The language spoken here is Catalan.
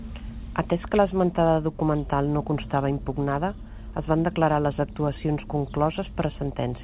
Atés que l'esmentada documental no constava impugnada, es van declarar les actuacions concloses per a sentència.